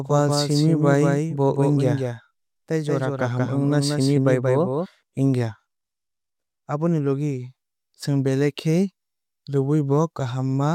Kopal simi bai bo wngya tei jora kaham wngma simi bai bo wngya. Aboni logi chwng belai kha rwui bo kaam ma